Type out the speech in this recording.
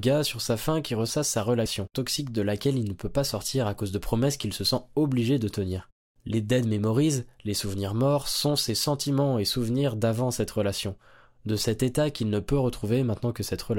gars sur sa faim qui ressasse sa relation toxique de laquelle il ne peut pas sortir à cause de promesses qu'il se sent obligé de tenir. Les dead memories, les souvenirs morts, sont ses sentiments et souvenirs d'avant cette relation, de cet état qu'il ne peut retrouver maintenant que cette